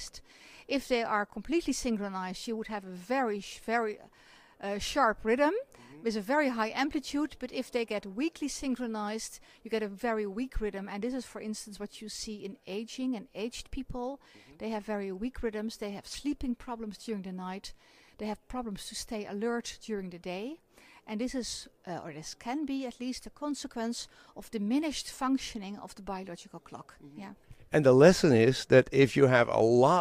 If they are completely synchronized, you would have a very, very a sharp rhythm mm-hmm. with a very high amplitude, but if they get weakly synchronized, you get a very weak rhythm. And this is, for instance, what you see in aging and aged people. Mm-hmm. They have very weak rhythms, they have sleeping problems during the night, they have problems to stay alert during the day. And this is, uh, or this can be at least, a consequence of diminished functioning of the biological clock. Mm-hmm. Yeah. And the lesson is that if you have a lot